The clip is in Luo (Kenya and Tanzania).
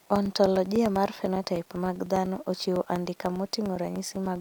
Ontologia mar phenotype mag dhano ochiwo andika moting`o ranyisi mag